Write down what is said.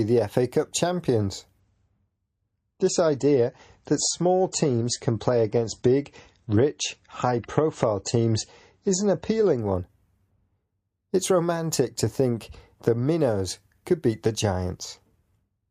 the FA Cup champions. This idea that small teams can play against big, rich, high profile teams is an appealing one. It's romantic to think the minnows could beat the giants.